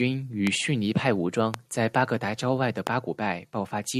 军与逊尼派武装在巴格达郊外的巴古拜爆发激